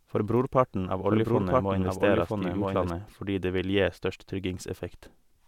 For brorparten av oljefondet må investerast i utlandet fordi det vil gje størst tryggingseffekt.